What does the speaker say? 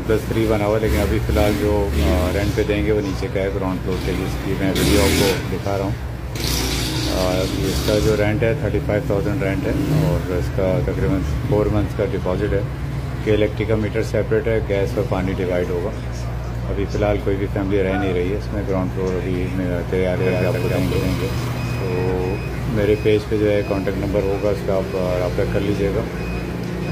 plus three बना हुआ लेकिन अभी फ़िलहाल जो रेंट पे देंगे वो नीचे का है ग्राउंड फ्लोर के लिए इसकी मैं वीडियो आपको दिखा रहा हूँ इसका जो रेंट है थर्टी फाइव थाउजेंड रेंट है और इसका तकरीबन फोर मंथ्स का डिपॉजिट है कि इलेक्ट्रिक का मीटर सेपरेट है गैस और पानी डिवाइड होगा अभी फ़िलहाल कोई भी फैमिली रह नहीं रही है इसमें ग्राउंड फ्लोर अभी तैयार करके आपको देंगे तो मेरे पेज पे जो है कांटेक्ट नंबर होगा उसका आप रबा कर लीजिएगा